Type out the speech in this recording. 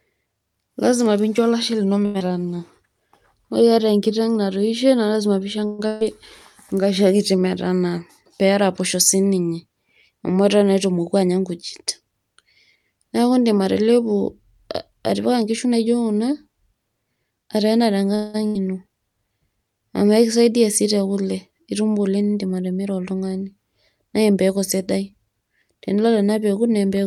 lazima piinjo olashe lino metanaa. Ore iata inkiteng' natoishe naa lazima pisho enkashe kiti metanaa pee eraposho sininye amu eton naa itu emoku anya inkujit. Neeku indim atipika nkishu naijo kuna ateena tenkang' ino amu kisaidia sii te kule, itum kule niindim atimira oltung'ani naa empeku sidai. Tenidol ena peku naa embeku